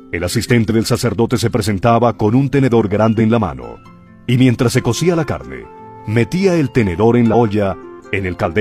el asistente del sacerdote se presentaba con un tenedor grande en la mano, y mientras se cocía la carne, metía el tenedor en la olla, en el